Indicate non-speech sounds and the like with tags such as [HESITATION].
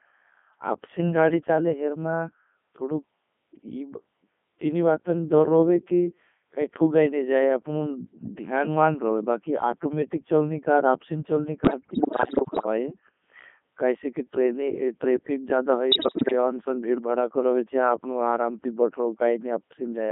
अपसिन गाड़ी चाले हेर मा थोड़ू थीनी वातन दर रोवे की काई ठूगाइने जाए, आपनु ध्यान वान रोवे। बाकि आटुमेटिक चालनी कार, अपसिन चालनी कार ती वारलू कवाए। कैसे की ट्रेनी, [HESITATION] ट्रेफिक जादा है रोवे, अंसन भीड भड़ा कर रोवे, चेहाँ आपनु आराम ती बत रोवे, काईनी अपसिन जाया